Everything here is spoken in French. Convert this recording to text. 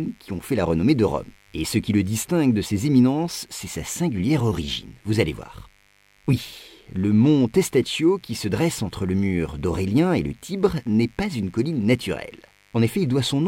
qui ont fait la renommée de Rome. Et ce qui le distingue de ses éminences, c'est sa singulière origine, vous allez voir. Oui, le mont Testaccio qui se dresse entre le mur d'Aurélien et le Tibre n'est pas une colline naturelle. En effet, il doit son